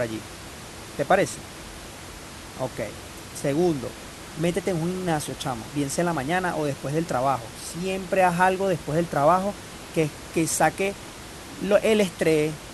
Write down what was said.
allí. ¿Te parece? Ok. Segundo, métete en un gimnasio, chamo, bien sea en la mañana o después del trabajo. Siempre haz algo después del trabajo que, que saque lo- el estrés,